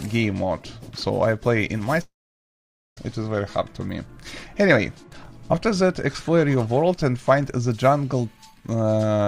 game mode so I play in Master it is very hard to me. Anyway, after that explore your world and find the jungle, uh,